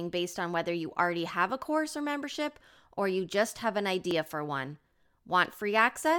based on whether you already have a course or membership or you just have an idea for one. Want free access?